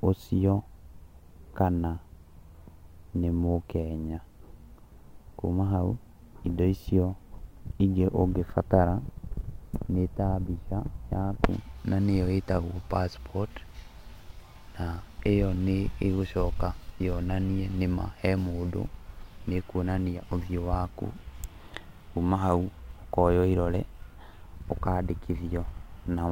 ũcio kana nĩ Mũkenya. Kuma hau indo icio ingĩ ũngĩbatara nĩ ta mbica yaku na nĩyo ĩtagwo passport na ĩyo nĩ ĩgũcoka yonanie nĩma he mũndũ, nĩĩkuonania ũthiũ waku. Kuma hau ũkoywo irore ũkandĩkithio na